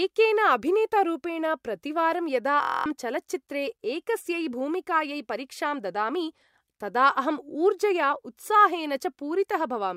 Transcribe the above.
एकेन अभिनेतारूपेण, प्रतिवारं यदा चलच्चित्रे एकस्यै भूमिकायै परीक्षां ददामि तदा अहम् ऊर्जया उत्साहेन च पूरितः भवामि।